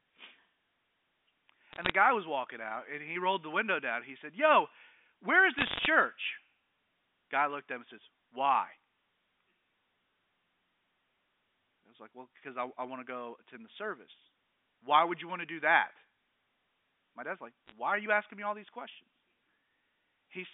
And the guy was walking out and he rolled the window down. He said, Yo, where is this church? Guy looked at him and says, Why? I was like, Well, because I, I want to go attend the service. Why would you want to do that? My dad's like, Why are you asking me all these questions? He